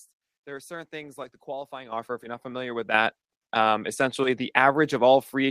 there are certain things like the qualifying offer. If you're not familiar with that, um, essentially the average of all free